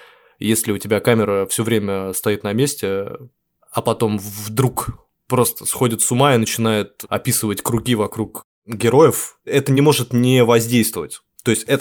если у тебя камера все время стоит на месте, а потом вдруг просто сходит с ума и начинает описывать круги вокруг героев, это не может не воздействовать. То есть это,